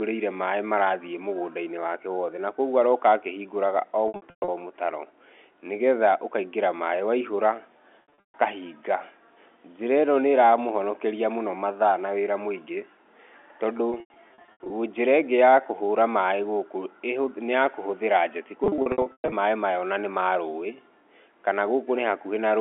maĩ marathiĩ mũgũnda-inĩ wake wothe, na kwoguo aroka akĩhingũraga o mũtaro o mũtaro, nĩgetha ũkaingĩra maĩ, waihũra, akahinga, njĩra ĩno nĩramũhonokeria mũno mathaa na wĩra mũingĩ, tondũ, njĩra ĩngĩ ya kũhũra maĩ gũkũ ĩhũ, nĩ ya kũhũthĩra njeti, koguo noũkore maĩ maya ona nĩ ma rũĩ, kana gũkũ nĩ hakuhĩ na